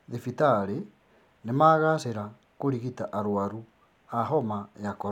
Thibitari nĩmagacĩra kũrigita arwaru a homa ya